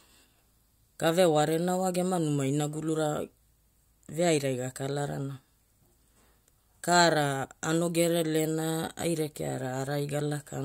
gavewarena wa gema numa inagulura veairai gakalarana. Kaara ano gerelena ai rekeara araai galakana.